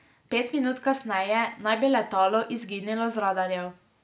Pet minut kasneje naj bi letalo izginilo z radarjev.